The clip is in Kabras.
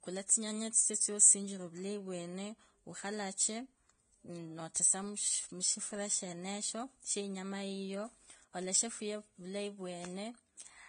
ovukule tsinyanya tsitsu tsasinjire ovula alatasomo, ukhalache notasa mushi- shifura shenesho. Sheinyima yiyo, olasheshiye ovulayi vywene,